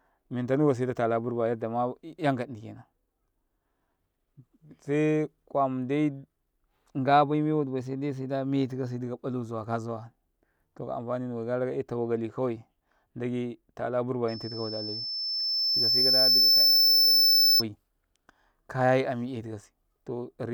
mentanuka siyata tala burba yadda ma'yanka nɗini se kwam ɗai nɡaნai mewadiba se da metika sauka ნahu zawa kazawa ta ɡaraka 'yaitausakkali kawai ndaɡe tala burba yinteka waɗa lawi ɗika se kad dika kayina tawale kali ami bai kayay amნi etikase to